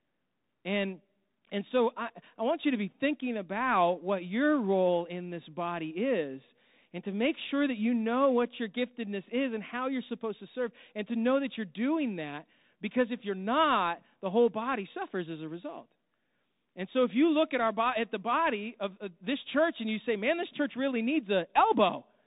and and so I, I want you to be thinking about what your role in this body is and to make sure that you know what your giftedness is and how you're supposed to serve and to know that you're doing that because if you're not, the whole body suffers as a result. And so if you look at our bo- at the body of uh, this church and you say, "Man, this church really needs an elbow."